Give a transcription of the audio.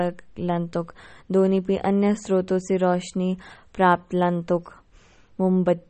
लानतोक। दोनीपि अन्य स्त्रोत इस रोशनी प्राप्त लान तोक, मोमबत्ती,